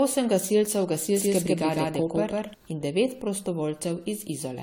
osem gasilcev gasilske brigade Koper in devet prostovoljcev iz Izole.